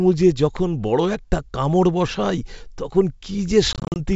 তরমুজে যখন বড় একটা কামড় বসাই তখন কী যে শান্তি